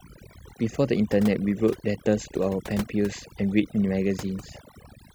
before the Internet we wrote letters to our pen pals and read magazines